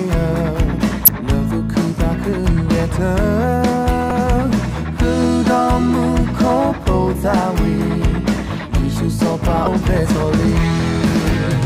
of Love who could not could get her Who don't move cold both that we You should stop by old petroli